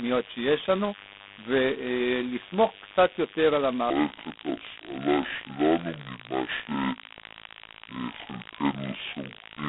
עצמיות שיש לנו, ולסמוך קצת יותר על המערכת ההפעלה שלנו ממה שחלקנו סומכים